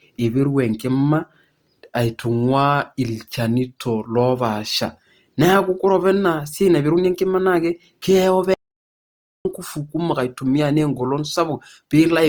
ipiru aitung'ua ilchanito lopaasha neaku kore apa enasiai naipiruni enkima naa keyo ingufu kumok aitumia naa engolon sapuk piilo